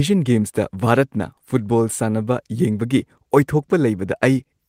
Asian ꯒꯦꯝꯁꯇ ꯚꯥꯔꯠꯅ football ꯁꯥꯟꯅꯕ ꯌꯦꯡꯕꯒꯤ ꯑꯣꯏꯊꯣꯛꯄ ꯂꯩꯕꯗ ꯑꯩ